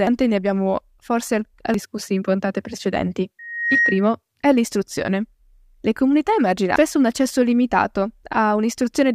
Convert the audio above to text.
esempi, nonostante ne abbiamo forse alcuni discussi in puntate precedenti. Il primo è l'istruzione. Le comunità emarginate spesso un accesso limitato a un'istruzione